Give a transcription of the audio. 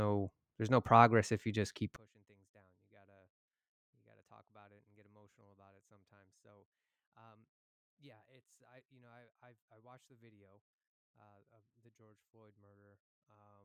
no there's no progress if you just keep pushing things down. You gotta you gotta talk about it and get emotional about it sometimes. So, um, yeah, it's I you know I I've, i watched the video uh, of the George Floyd murder, um,